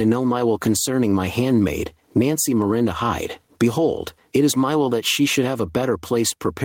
know my will concerning my handmaid, Nancy Marinda Hyde, behold, it is my will that she should have a better place prepared